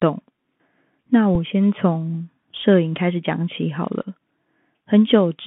动。那我先从摄影开始讲起好了。很久